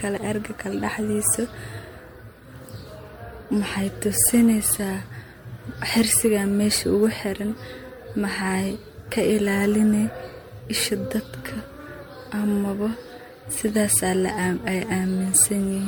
xiraiga mesha ogu xiran waxee ka ilalineysa isha dadka